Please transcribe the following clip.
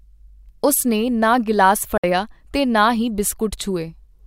ਉਸ ਨੇ ਨਾ ਗਿਲਾਸ ਫੜਿਆ ਤੇ ਨਾ ਹੀ ਬਿਸਕੁਟ ਛੂਹੇ.